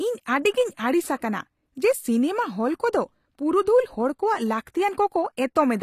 ᱤᱧ ᱟᱹᱰᱤᱜᱮᱧ ᱟᱹᱲᱤᱥ ᱟᱠᱟᱱᱟ ᱡᱮ ᱥᱤᱱᱮᱢᱟ ᱦᱚᱞ ᱠᱚᱫᱚ ᱯᱩᱨᱩᱫᱷᱩᱞ ᱦᱚᱲ ᱠᱚᱣᱟᱜ ᱞᱟᱹᱠᱛᱤᱭᱟᱱ ᱠᱚᱠᱚ ᱮᱛᱚᱢ